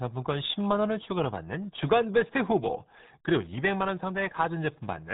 상품권 10만원을 추가로 받는 주간 베스트 후보, 그리고 200만원 상당의 가전제품 받는